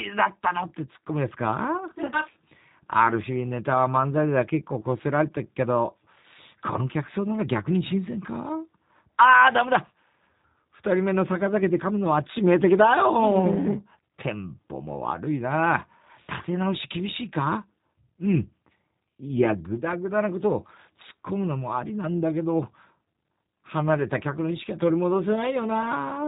だったのって突っ込むやつか ?RC ネタは漫才では結構こすられてるけど、この客層なら逆に新鮮かあー、ダメだ二人目の逆酒で噛むのは致命的だよ。テンポも悪いな。立て直し厳しいかうん。いや、ぐだぐだなことを突っ込むのもありなんだけど、離れた客の意識は取り戻せないよな。